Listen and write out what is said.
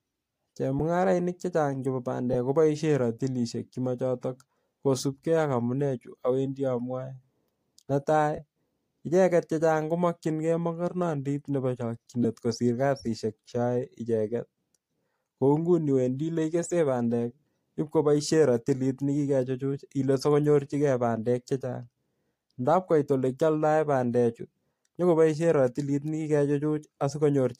Chemung'arainik chechang' chebo bandek koboishe ratilishek chemachoto kosupgei ak amune chu awendi amwoe netai icheget chechang' komokchingei mokornandit chebo chokchinet kosir kasishek cheyie icheget kou nguni wendi olekikese bandek ipkoboishe ratilit nekikechichuch ile sikonyorchigei bandek chechang' ndapkoit ole kioldoe bandechu nyikoboishe ratilit nekikechichuch asikonyorchigei